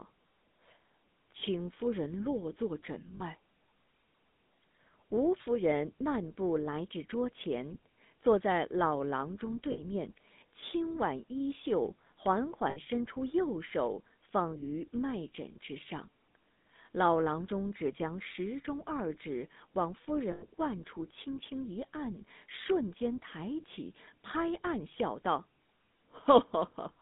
请夫人落座诊脉。吴夫人漫步来至桌前，坐在老郎中对面，轻挽衣袖，缓缓伸出右手，放于脉枕之上。老郎中只将时中二指往夫人腕处轻轻一按，瞬间抬起，拍案笑道：“哈哈哈